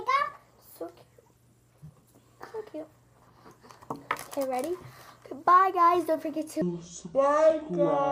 go? So cute. So cute. Okay, ready? Goodbye bye, guys. Don't forget to subscribe,